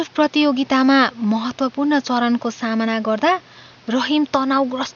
प्रतियोगितामा महत्त्वपूर्ण चरणको सामना गर्दा रहिम तनावग्रस्त